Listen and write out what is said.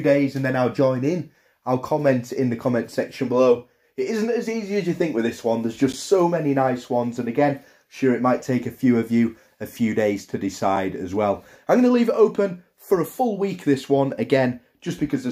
days and then I'll join in. I'll comment in the comment section below it isn't as easy as you think with this one. There's just so many nice ones. And again, sure, it might take a few of you a few days to decide as well. I'm going to leave it open for a full week, this one, again, just because there's